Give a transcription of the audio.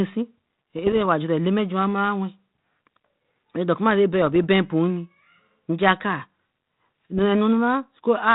nsin erere Eleme juan mara wen edokuma bae ben abe benpooni njaki. Norenu nana ki